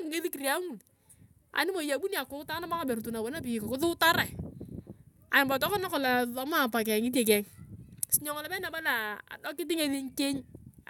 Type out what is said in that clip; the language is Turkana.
totwarngisikiria ngul animoi ebunia, kiuta nabo ngaberu nabu napei nu kisiutarae. Anibo tokona nakolong esisomaa apakeng itiokeng, si nyongolo been abalaa adokit ngesi ngikieng